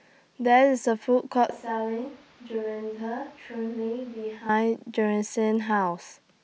There IS A Food Court Selling Chutney behind House